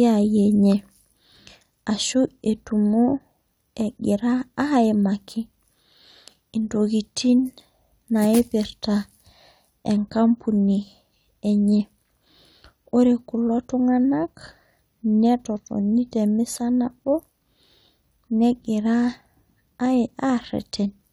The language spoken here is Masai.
esiaia enye ashubetumo egira aimaki ntokitin naipirta enkampuni enye ore kulo tunganak netotoni temisa nabo negira areten